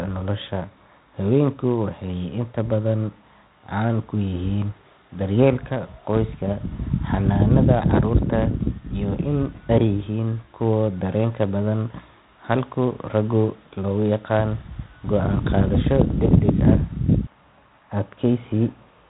nolosha haweenku waxay inta badan caan ku yihiin daryeelka qoyska, xanaanada caruurta, iyo in ay yihiin kuwa dareenka badan halka raggu lagu yaqaan go’aan qaadasho degdeg ah, adkaysi,